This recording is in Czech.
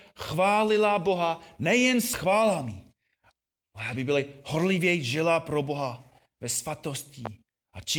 chválila Boha nejen chválami, ale aby byly horlivěji žila pro Boha ve svatosti a